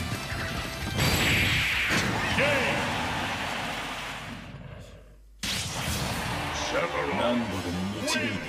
Game.